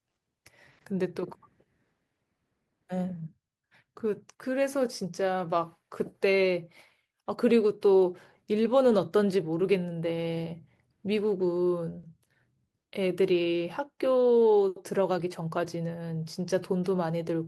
근데 또 그- 네. 그, 그래서 진짜 막 그때, 아, 그리고 또 일본은 어떤지 모르겠는데 미국은 애들이 학교 들어가기 전까지는 진짜 돈도 많이 들고